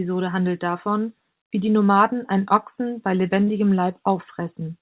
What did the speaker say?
Episode handelt davon, wie die Nomaden einen Ochsen bei lebendigem Leib auffressen.